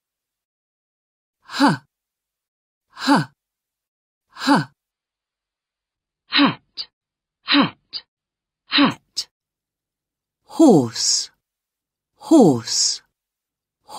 huh huh huh hat, hat, hat. Horse, horse,